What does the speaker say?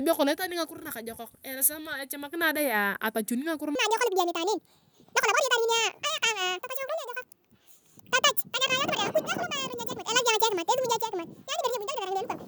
kolong itaan ngini ngakiro nakajokak. echamikina ayong oleyea atachuni ngakiro najokak alokidiami itaan eken. nakolong abakar iyong itaan nginia, ayakaa ayongaa, totauch ngakiro nguna niti ejokak. totach tanyarae ayong atamarea akuj be kolong boo eronyi ayong ache kimat, elaasi ayong ache kimat, esumuji ayong ache kimat. nyani ibere ni ebunit akitesare ngide ayong ache kimat.